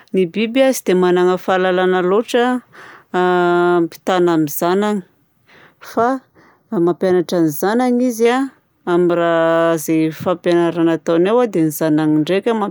Ny biby a tsy dia manana fahalalana loatra ampitana amin'ny zanany. Fa mampianatra ny zanany izy a amin'ny raha izay fampianarana ataony ao a, dia ny zanany ndraika